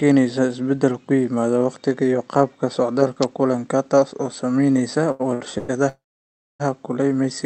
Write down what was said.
keenaysaa isbeddel ku yimaada waqtiga iyo qaababka socdaalka kalluunka, taas oo saameynaysa warshadaha kalluumeysiga